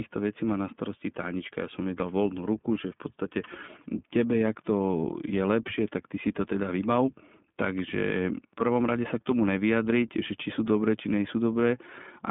týchto vecí má na starosti tá Anička. Ja som jej dal voľnú ruku, že v podstate tebe, jak to je lepšie, tak ty si to teda vybav Takže v prvom rade sa k tomu nevyjadriť, že či sú dobré, či nejsú dobré a